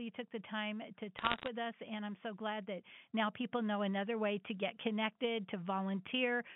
you took the time to talk with us. And I'm so glad that now people know another way to get connected, to volunteer,